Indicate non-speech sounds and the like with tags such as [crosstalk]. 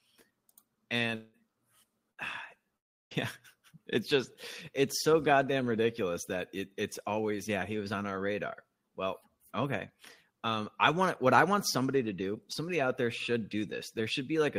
and [sighs] yeah it's just it's so goddamn ridiculous that it, it's always yeah he was on our radar well okay um, I want what I want somebody to do. Somebody out there should do this. There should be like a